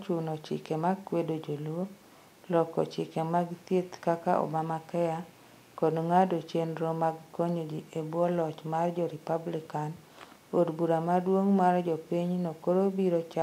chuno chike ma kwedo joluo, loko chike mag thieth kaka Obamacare, koda ng'ado chenro mag konyo ji e bwo loch mar jo Republican, od bura maduong ' mar jo pinyno koro biro